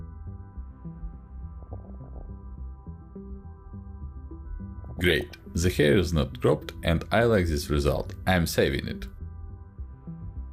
Great, the hair is not cropped and I like this result, I'm saving it.